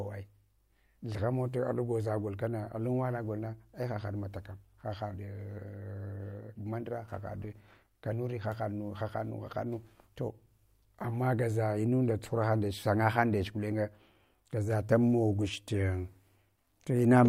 luwawai, thughamau to ala gwoza gol kana alan wala golna ai hahaɗ matakam hahaɗe mandara, hahɗa kanuri hahaɗnu hahaɗnu to, ama gaza inunda tsuhura han ndech sanga han ndech gulenye gaza ta mogach tin tina